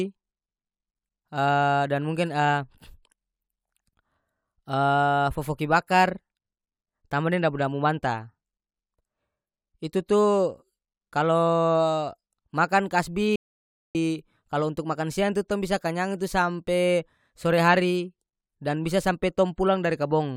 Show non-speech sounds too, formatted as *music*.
*hesitation* dan mungkin *hesitation* *hesitation* fofoki bakar tamba deng dabu-dabu manta itu tu kalo makan kasbi di kalo untuk makan siang tu tong bisa kanyang itu sampe sore hari dan bisa sampe tong pulang dari kabong.